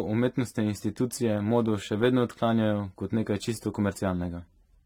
umetnostne institucije modo še vedno odklanjajo kot nekaj čisto komercialnega.